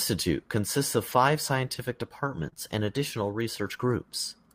Institute consists of five scientific departments and additional research groups.